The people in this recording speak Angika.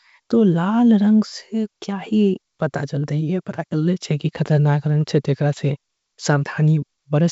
लाल रंग से सावधानी